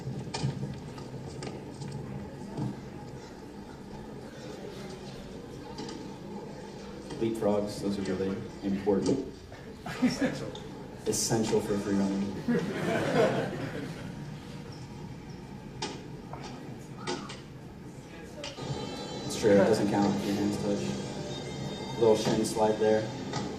leapfrogs, those are really important. Essential. Essential for free running. it's true, it doesn't count if your hands touch. Little shin slide there.